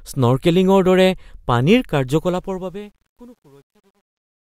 স্নৰ্কেলিংৰ দৰে পানীৰ কাৰ্যকলাপৰ বাবে কোনো সুৰক্ষা ব্যৱস্থা আছেনে?